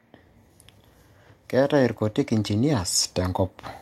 Keetai irkutik engineers tena kop.